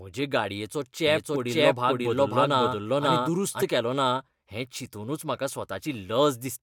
म्हजे गाडयेचो चेंप पडिल्लो भाग बदल्लो ना आनी दुरुस्त केलो ना हें चिंतुनूच म्हाका स्वताची लज दिसता.